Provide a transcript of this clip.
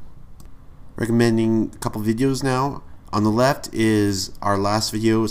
Recommending a couple videos now. On the left is our last video